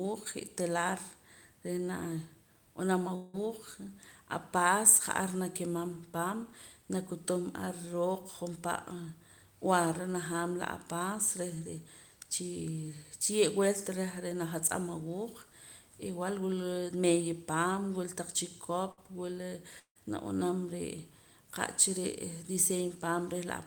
uuq j'e telar reh nab'anam awuuq apaas ja'ar nakemam paam nakutum ar rooq jompa' b'araara najaam la apaas reh reh chii chiye' vuelta reh reh najatz'am awuuq igual wila meeya paam wila taq chikop wila nab'anam re'ee ka'cha diseño paam reh la